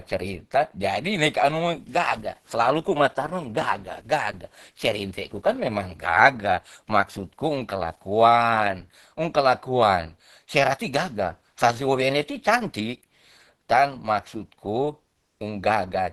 certia, jadi meka anu men gaga slalu ku ma tarem gaga gaga, se rinte ku kan memang gaga. maksud ku kelakuan um kelakuan. serati gaga sa si wowene cantik, tan maksud ku um gaga